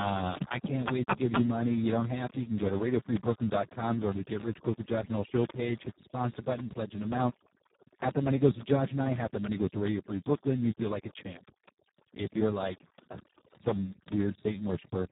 Uh, I can't wait to give you money. You don't have to. You can go to radiofreebrooklyn.com, go to the Get Rich Quick with Josh Noel show page, hit the sponsor button, pledge an amount. Half the money goes to Josh and I. Half the money goes to Radio Free Brooklyn. You feel like a champ. If you're like a, some weird Satan worshiper,